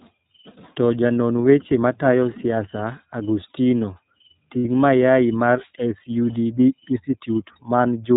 To janon weche matayo siasa, Augustino Ting Mayai mar SUDD Institute man